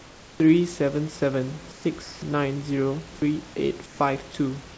three seven seven six nine Zero three eight five two